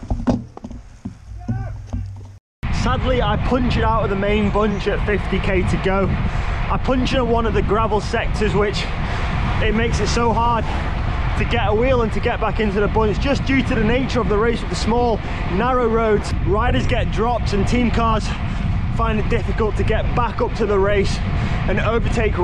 wheel. Sadly, I it out of the main bunch at 50k to go. I on one of the gravel sectors, which it makes it so hard to get a wheel and to get back into the bunch just due to the nature of the race with the small narrow roads riders get dropped and team cars find it difficult to get back up to the race and overtake